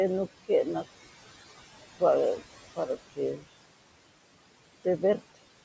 kenó kená kuá para que té verde.